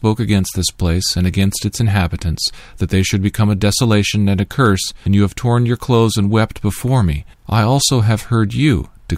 spoke against this place and against its inhabitants, that they should become a desolation and a curse, and you have torn your clothes and wept before me. I also have heard you,